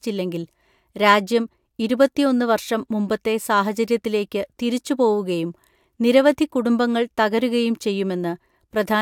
സാധിച്ചില്ലെങ്കിൽ രാജ്യം ഇരുപത്തിഒന്ന് വർഷം മുമ്പത്തെ സാഹചര്യത്തിലേക്കു തിരിച്ചു പോവുകയും നിരവധി കുടുംബങ്ങൾ തകരുകയും ചെയ്യുമെന്ന്